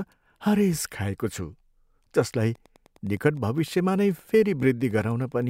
हरेस खाएको छु, जसलाई निकट भविष्यमा नै फेरी वृद्धि गराउन पनि